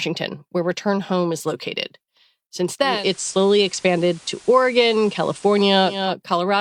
Washington, where Return Home is located. Since then, it's slowly expanded to Oregon, California, Colorado,